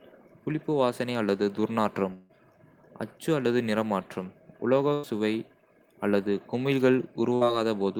புளிப்பு வாசனை அல்லது துர்நாற்றம். அச்சு அல்லது நிறமாற்றம். உலோக சுவை அல்லது குமிழ்கள் உருவாகாத போது